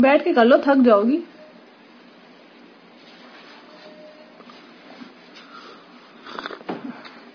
बैठ के कर लो थक जाओगी